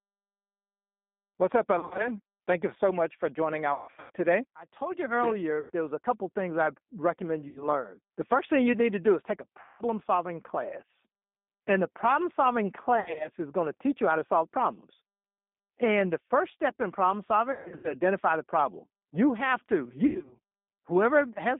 What's up, Atlanta? Thank you so much for joining our show today. I told you earlier there was a couple things I recommend learn. The first thing you need to do is take a problem solving class. And the problem solving class is going to teach you how to solve problems. And the first step in problem solving is to identify the problem. You have to, you, whoever has